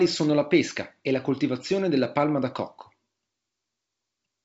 sono la pesca e la coltivazione della palma da cocco.